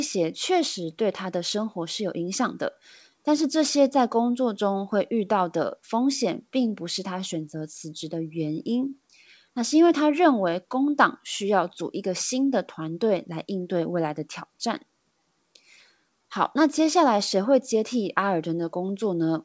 胁确实对他的生活是有影响的，但是这些在工作中会遇到的风险，并不是他选择辞职的原因。那是因为他认为工党需要组一个新的团队来应对未来的挑战。好，那接下来谁会接替阿尔登的工作呢？